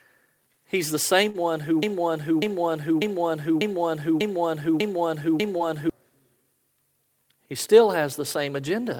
he's the same one who He still has the same agenda.